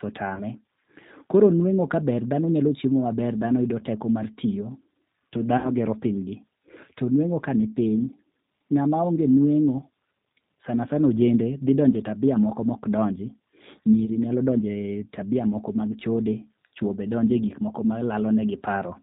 otame. Koro nueng'o ka ber dhano nyalo chiemo maber dhano yudo teko mar tiyo to dhano gero pinygi, to nueng'o kanipiny, ng'ama onge nueng'o sanasana ojende dhi donjo e tabia moko mokdonji nyiri nyalo donje tabia moko mag chode, chwo be donje gikmoko malalonegi paro